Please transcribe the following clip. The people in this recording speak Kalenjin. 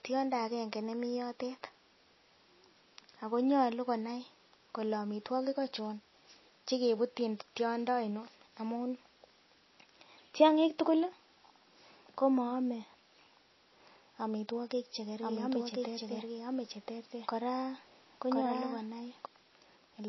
motiondo agnge nemi yotet. Ago nyolu konai kole amitwogik achon chekebutyin tiondo ainon. Amun tiong'ik tugul komaame amitwogik chekerge ame che terter kora konyolu konai ele